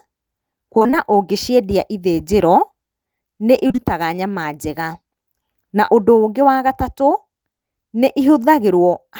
kuona ũngĩciendia ithĩnjĩro, nĩ irutaga nyama njega. Na ũndũ ũngĩ wa gatatũ, nĩ ihũthagĩrwo